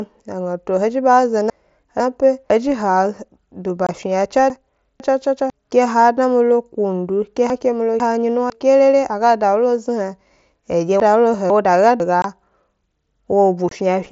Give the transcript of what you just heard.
m, a ga gna to he zhi ba zo 'na pe, he zhi ha duba fniya chachachacha, ke ha dna mi lo kundu ke ha enyi nuwna ke mi lo kerere, a ga da lo zhni hna, edye wo dageyi a da lo he ga wo ebu fniya